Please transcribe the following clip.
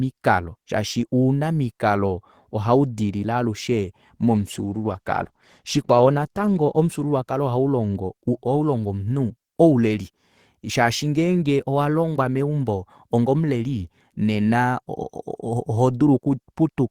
shaashi ounamikalo ohaudilile alushe momufyuululwakalo shikwao natango omufyuululwakalo natango ohaulongo omunhu ouleli shaashi ngenge owalongwa meumbo onga omuleli nena ohodulu okuputuka